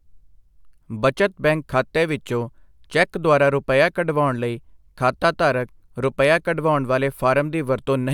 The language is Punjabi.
ਬਚਤ ਬੈਂਕ ਖਾਤੇ ਵਿੱਚੋਂ ਚੈੱਕ ਦੁਆਰਾ ਰੁਪੱਈਆ ਕਢਵਾਉਣ ਲਈ ਖਾਤਾਧਾਰਕ ਰੁਪੱਈਆ ਕਢਵਾਉਣ ਵਾਲੇ ਫਾਰਮ ਦੀ ਵਰਤੋਂ ਨਹੀਂ